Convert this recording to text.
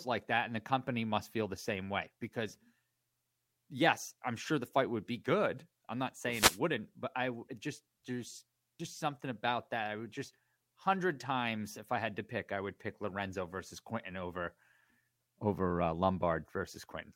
like that, and the company must feel the same way because, yes, I'm sure the fight would be good. I'm not saying it wouldn't, but I just there's just something about that. I would just hundred times if I had to pick, I would pick Lorenzo versus Quentin over over uh, Lombard versus Quentin.